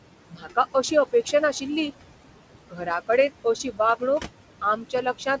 म्हाका अशी अपेक्षा नाशिल्ली. घराकडेन अशी वागणूक आमच्या लक्षांत